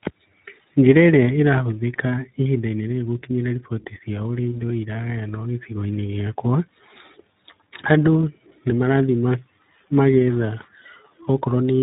Njĩra ĩrĩa ĩrahũthĩka ihinda-inĩ rĩrĩ gũkinyĩra riboti cia ũrĩa indo iragayanwo gĩcigo-inĩ gĩakwa, andũ nĩ marathiĩ ma magetha okorwo nĩ